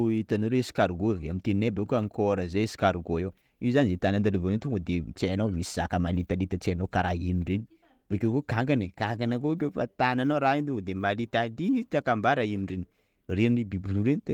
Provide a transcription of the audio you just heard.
hitanareo escargot avy aminy teninay bôka ankora zay escargot io, io zany zay tany andalovan'io to de tsy hainao misy zaka malitalita tsy hainao karaha ino reny. Bokeo koa kankana ai, nkankana koafa tananao raha iny to de malitalitaka mbara ino reny, reny biby roa reny tena